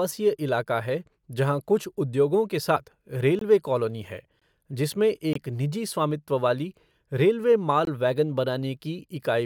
आवासीय इलाका है जहाँ कुछ उद्योगों के साथ रेलवे कॉलोनी है, जिसमें एक निजी स्वामित्व वाली रेलवे माल वैगन बनाने की इकाई